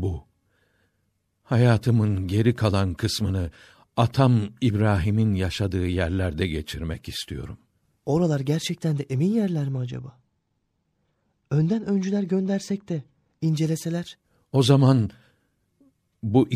bu. Hayatımın geri kalan kısmını atam İbrahim'in yaşadığı yerlerde geçirmek istiyorum. Oralar gerçekten de emin yerler mi acaba? Önden öncüler göndersek de inceleseler. O zaman bu